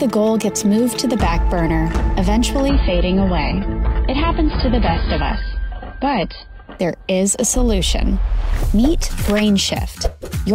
the goal gets moved to the back burner, eventually fading away. It happens to the best of us. But there is a solution. Meet BrainShift,